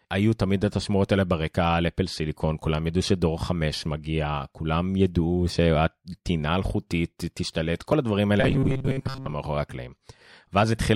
היו תמיד את השמועות האלה ברקע על אפל סיליקון, כולם ידעו שדור 5 מגיע, כולם ידעו שהטינה אלחוטית תשתלט, כל הדברים האלה היו ידועים ככה במאחורי הקלעים. ואז התחילה